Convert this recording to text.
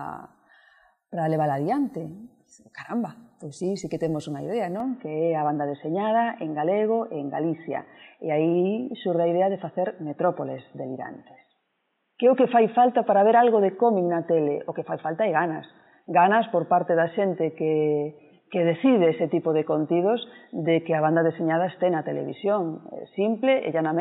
para adiante. Caramba, pois sí, sí que temos unha idea, non? Que é a banda deseñada en galego e en Galicia. E aí surda a idea de facer metrópoles delirantes. Que o que fai falta para ver algo de cómic na tele? O que fai falta é ganas. Ganas por parte da xente que, que decide ese tipo de contidos de que a banda deseñada este na televisión. Eh, simple e